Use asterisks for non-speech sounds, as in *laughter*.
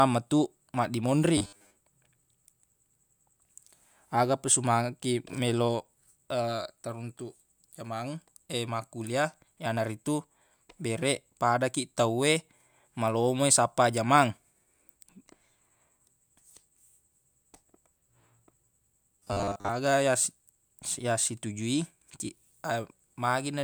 metuq maddimonri aga pasumangekkiq meloq *hesitation* taruntuq jamang *hesitation* makkulia yanaritu bereq pada kiq tawwe malomoi sappa jamang *noise* *hesitation* aga yas- yassitujui *hesitation* magi